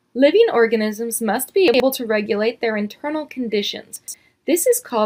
Living organisms must be able to regulate their internal conditions. This is called